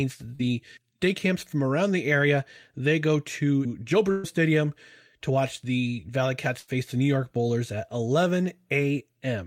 means the day camps from around the area they go to Joe Bruno Stadium to watch the Valley Cats face the New York Boulders at 11 a.m.